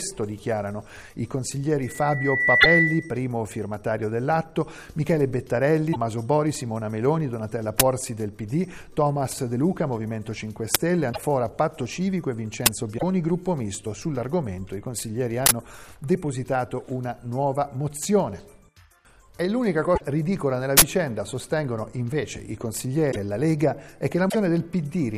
dichiarano i consiglieri Fabio Paparelli, primo firmatario dell'atto, Michele Bettarelli, Tommaso Bori, Simona Meloni, Donatella Porsi del PD, Thomas De Luca, Movimento 5 Stelle, Fora, Patto Civico e Vincenzo Bianconi, gruppo misto. Sull'argomento i consiglieri hanno depositato una nuova mozione. E l'unica cosa ridicola nella vicenda, sostengono invece i consiglieri della Lega, è che la mozione del PD